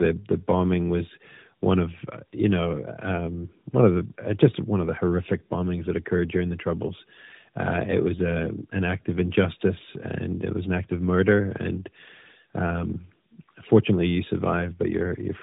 The the bombing was one of uh, you know um, one of the uh, just one of the horrific bombings that occurred during the troubles. Uh, it was a an act of injustice and it was an act of murder. And um, fortunately, you survived, but your your